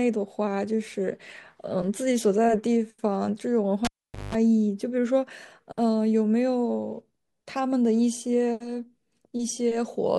的话，就是，嗯，自己所在的地方这种文化异，就比如说，嗯，有没有他们的一些一些活